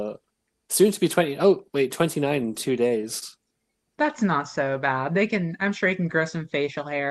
soon to be 20. Oh wait, 29 in two days. That's not so bad. They can. I'm sure he can grow some facial hair.